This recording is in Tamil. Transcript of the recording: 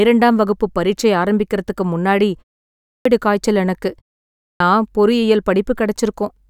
பன்னிரெண்டாம் வகுப்பு பரீட்சை ஆரம்பிக்க முன்னாடி டைபாய்டு காய்ச்சல் எனக்கு. பொறியியல் படிப்பு கிடைச்சுருக்கும்.